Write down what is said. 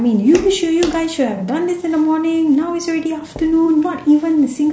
mean you sure you guys should have done this in the morning now is already afternoon not even a single